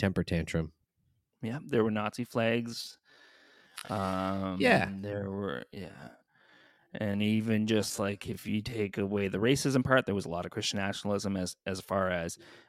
temper tantrum. Yeah, there were Nazi flags. Um, yeah, there were yeah and even just like if you take away the racism part, there was a lot of Christian nationalism as as far as